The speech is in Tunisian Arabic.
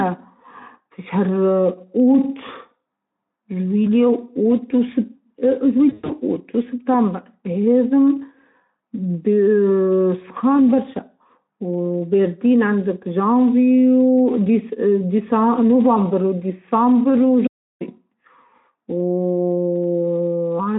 في شهر أوت جويليا و أوت ، جويليا و أوت و سبتمبر هاذم بسخان برشا و بردين عندي في جونڤي و ديسا نوفمبير و ديسامبر و جانڤي و ااا